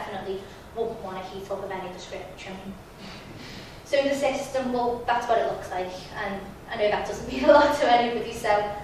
definitely wouldn't want to heat up of any description. So the system, well, that's what it looks like. And I know that doesn't mean a lot to anybody, so I